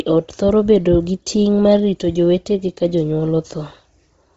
ot thoro bedo gi ting' mar rito jowetege ka jonyuol othoo.